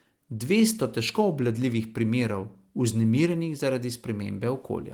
Dvesto težko obvladljivih primerov, vznemirjenih zaradi spremembe okolja.